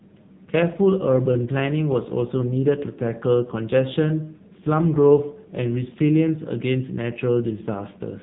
careful urban planning was also needed to tackle congestion slum growth and resilience against natural disasters